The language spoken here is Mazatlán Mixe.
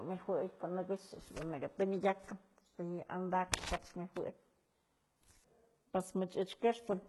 nëjuëy pë nëkëxë a'ax dun nëkë tëmëdyakëm pën yë andakpë kapch nëjuëy, pos machëch këxpë